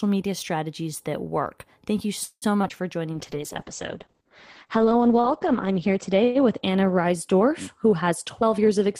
media strategies that work. Thank you so much for joining today's episode. Hello and welcome. I'm here today with Ana Reisdorf, who has 12 years of